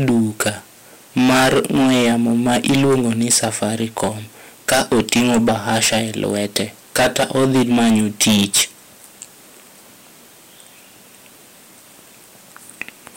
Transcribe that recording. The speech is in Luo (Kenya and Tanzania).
duka mar ong'we yamo ma iluongo ni safarikom ka otingo bahasha e lwete kata odhi manyo tich